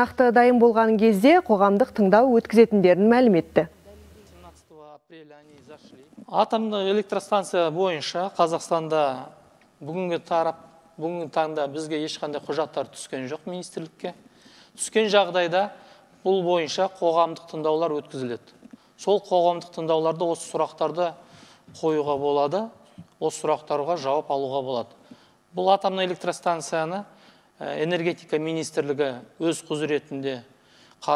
нақты дайын болған кезде қоғамдық тыңдау өткізетіндерін мәліметті. Атомды электростанция бойынша Қазақстанда бүгінгі тарап бүгінгі таңда бізге ешқандай құжаттар түскен жоқ министрлікке түскен жағдайда бұл бойынша қоғамдық тыңдаулар өткізіледі сол қоғамдық тыңдауларда осы сұрақтарды қоюға болады осы сұрақтарға жауап алуға болады бұл атомный электростанцияны э, энергетика министрлігі өз құзыретінде